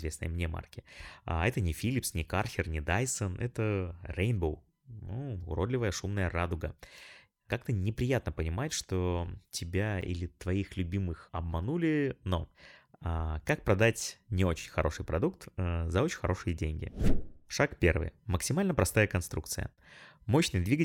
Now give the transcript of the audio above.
неизвестной мне марки. А это не Philips, не Carher, не Dyson. Это Rainbow. Ну, уродливая шумная радуга. Как-то неприятно понимать, что тебя или твоих любимых обманули, но а, как продать не очень хороший продукт а, за очень хорошие деньги. Шаг первый. Максимально простая конструкция. Мощный двигатель,